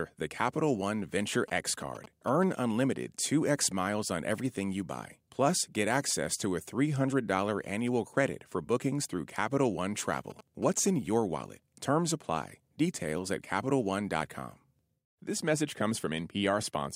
the Capital One Venture X Card. Earn unlimited 2x miles on everything you buy. Plus, get access to a $300 annual credit for bookings through Capital One Travel. What's in your wallet? Terms apply. Details at CapitalOne.com. This message comes from NPR sponsor,